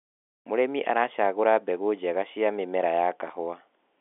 mũrĩmi aracagura mbegũ njega cia mĩmera ya kahũa